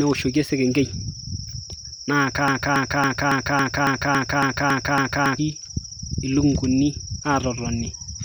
teneoshoki esekenkei, naa kaa ilukunkuni aatotoni